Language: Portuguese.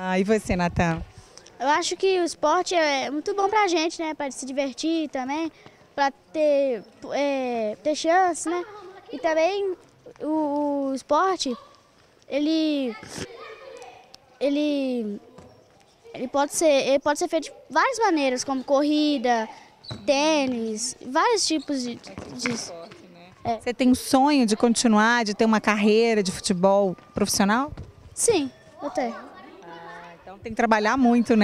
Ah, e você, Natan? Eu acho que o esporte é muito bom pra gente, né? Pra se divertir também, para ter, é, ter chance, né? E também o, o esporte, ele, ele, ele, pode ser, ele pode ser feito de várias maneiras, como corrida, tênis, vários tipos de... de... É. Você tem um sonho de continuar, de ter uma carreira de futebol profissional? Sim, eu tenho. Ah, então tem que trabalhar muito,